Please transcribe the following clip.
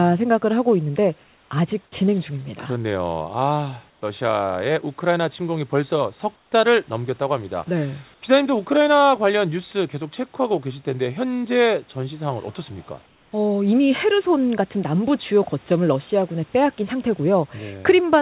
음. 생각을 하고 있는데 아직 진행 중입니다. 그렇네요. 아 러시아의 우크라이나 침공이 벌써 석 달을 넘겼다고 합니다. 네. 기자님도 우크라이나 관련 뉴스 계속 체크하고 계실 텐데 현재 전시 상황은 어떻습니까? 어, 이미 헤르손 같은 남부 주요 거점을 러시아군에 빼앗긴 상태고요. 네. 크림반도와